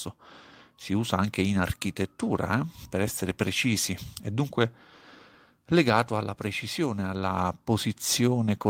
si usa anche in architettura eh, per essere precisi e dunque legato alla precisione, alla posizione